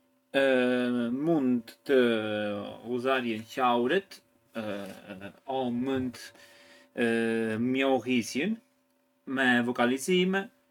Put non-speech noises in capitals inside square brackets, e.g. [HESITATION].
[HESITATION] mënd të [HESITATION] ghuzarjen hjauret [HESITATION] o mënd [HESITATION] miaollizjen me vokalizime